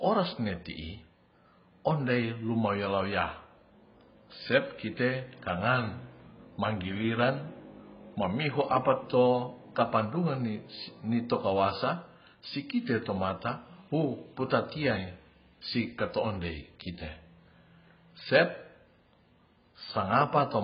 ores neti'i ondei lumyolawiya sep kite kangan manggiliran mamiho apatokapandungan ni nitokawasa si kite tomata wou potatiyae si koteendei kite sep sangapa